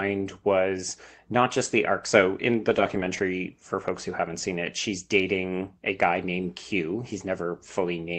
mind was not just the arc. So, in the documentary, for folks who haven't seen it, she's dating a guy named Q. He's never fully